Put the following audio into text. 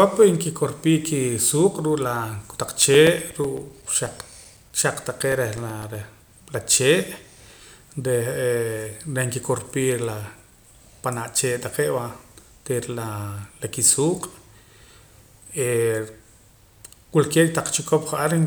nkikor pii kisuuq' ruu' la kotaq chee' ruu' xaq xaq taqee' reh la chee' re'ee reh nkikorpii la panaa' chee' taqee' wa onteera la kisuuq' wilkee taq chikop ja'ar